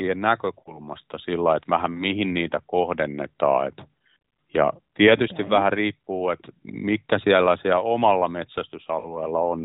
näkökulmasta sillä, että vähän mihin niitä kohdennetaan. Et, ja tietysti okay. vähän riippuu, että mikä siellä siellä omalla metsästysalueella on